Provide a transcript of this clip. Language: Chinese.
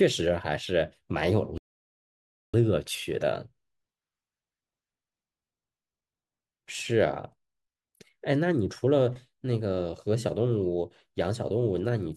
实还是蛮有乐趣的。是啊哎，那你除了那个和小动物养小动物，那你